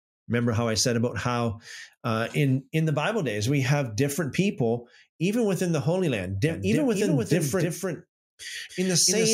Remember how I said about how uh, in in the Bible days we have different people, even within the Holy Land, di- even within different, in the same